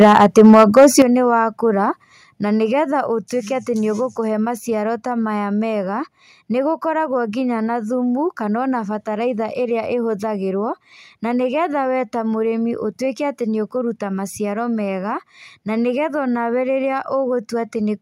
atĩ mwanga ũcio nĩwakũra, na nĩgetha ũtuĩke atĩ nĩũgũkũhe maciaro ta maya mega, nĩgũkoragwo nginya na thumu, kana ona bataraitha ĩrĩa ĩhũthagĩrwo, na nĩgetha we ta mũrĩmi ũtuĩke atĩ nĩũkũruta maciaro mega, na nĩgetha ona we rĩrĩa ũgũtua atĩ